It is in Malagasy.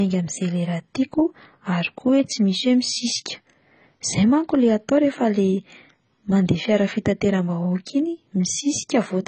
miainga amin'izay lera tiako ary koa hoe tsy misy hoe misisika, zay manko ilay ata rehefa le mandeha fiara fitateram-bahoaka iny misisika vao